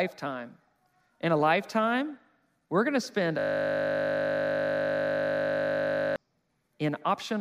lifetime. In a lifetime, we're gonna spend in optional